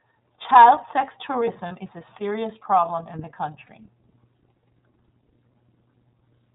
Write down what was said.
Child sex tourism is a serious problem in the country.